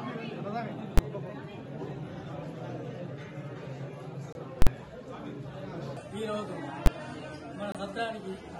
ఈ రోజు మన సత్రానికి